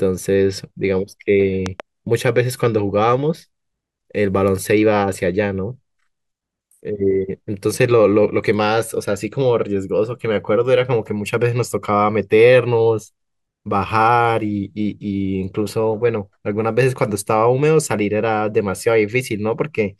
Entonces, digamos que muchas veces cuando jugábamos, el balón se iba hacia allá, ¿no? Eh, entonces lo, lo, lo que más, o sea, así como riesgoso que me acuerdo era como que muchas veces nos tocaba meternos, bajar y, y, y incluso, bueno, algunas veces cuando estaba húmedo salir era demasiado difícil, ¿no? Porque